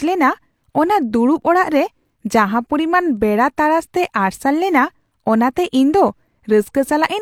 ᱞᱮᱱᱟ ᱚᱱᱟ ᱫᱩᱲᱩᱵ ᱚᱲᱟᱜ ᱨᱮ ᱡᱟᱦᱟᱸ ᱯᱚᱨᱤᱢᱟᱱ ᱵᱮᱲᱟ ᱛᱟᱨᱟᱥᱛᱮ ᱟᱨᱥᱟᱞ ᱞᱮᱱᱟ ᱚᱱᱟᱛᱮ ᱤᱧ ᱫᱚ ᱨᱟᱹᱥᱠᱟᱹ ᱥᱟᱞᱟᱜ